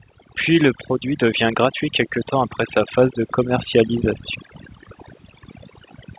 Puis le produit devient gratuit quelque temps après sa phase de commercialisation.